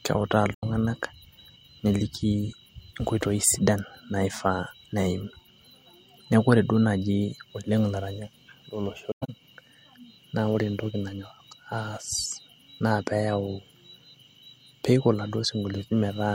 keutaa iltunganak ,neliki nkoitoi sidan naifaa neim. niaku ore duo naji oleng ilaranyak lolosho lang naa ore entoki nanyorr aas naa peyau peiko iladuoo sinkoliotin metaa